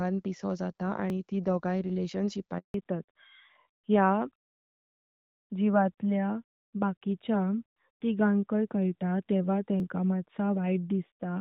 पिसो जात आनी ती डोगाई ांव येतात। या जेंवळतार बकीच्या तिगांकाइ कायतांव तेंवा तेंका मात्श्या वैत दिसता